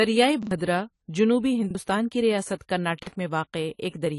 دریائے بھدرا جنوبی ہندوستان کی ریاست کرناٹک میں واقع ایک دریا